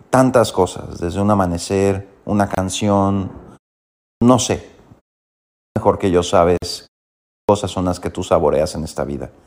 tantas cosas, desde un amanecer, una canción, no sé, mejor que yo sabes cosas son las que tú saboreas en esta vida.